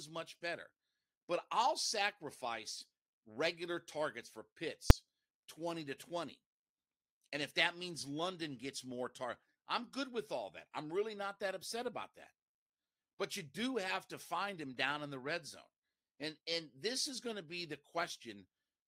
much better. But I'll sacrifice regular targets for Pitts 20 to 20. And if that means London gets more targets, I'm good with all that. I'm really not that upset about that. But you do have to find him down in the red zone. And and this is going to be the question